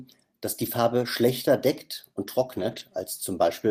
dass die Farbe schlechter deckt und trocknet als zum Beispiel